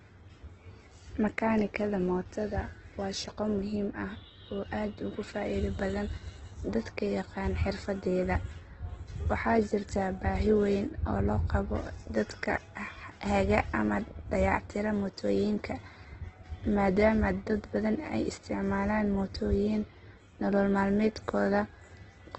Makaanikada mootada waa shaqo muhiim ah oo aad ugu faa'iido badan dadka yaqaan xirfaddeeda. Waxaa jirta baahi weyn oo loo qabo dadka haga ama dayactira mootooyinka, maadaama dad badan ay isticmaalaan mootooyin nolol maalmeedkooda.